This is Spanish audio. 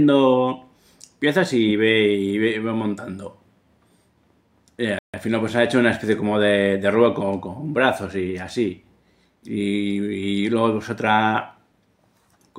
cogiendo piezas y ve y ve, montando. al final pues ha hecho una especie como de, de con, brazos y así. Y, luego pues otra